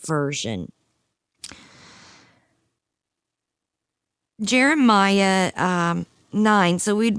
version. Jeremiah um, 9. So we'd